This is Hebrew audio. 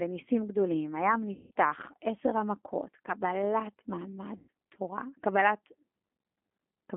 בניסים גדולים, הים נפתח, עשר המכות, קבלת מעמד תורה, קבלת,